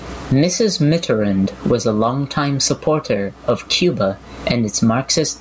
Mrs. Mitterrand was a longtime supporter of Cuba and its